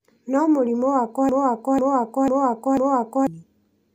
no mũrimũ wa kũhaica